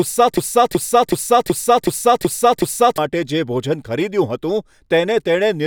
માટે જે ભોજન ખરીદ્યું હતું, તેને તેણે